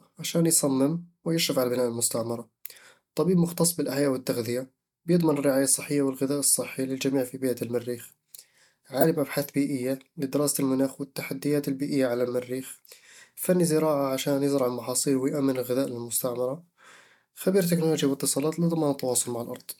عشان يصمم ويشرف على بناء المستعمرة طبيب مختص بالأحياء والتغذية: بيضمن الرعاية الصحية والغذاء الصحي للجميع في بيئة المريخ عالم أبحاث بيئية: لدراسة المناخ والتحديات البيئية على المريخ فني زراعة: عشان يزرع المحاصيل ويؤمن الغذاء للمستعمرة خبير تكنولوجيا واتصالات: لضمان التواصل مع الأرض